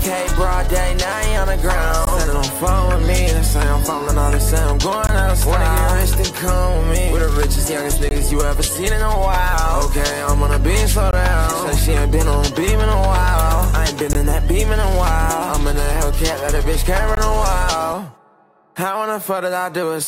said I'm going out Wanna get rich, then come with me. we the richest, youngest niggas you ever seen in a while. Okay, I'm on a beam, slow down. She said she ain't been on a beam in a while. I ain't been in that beam in a while. I'm in a Hellcat, let a bitch carry in a while. How in the fuck did I do it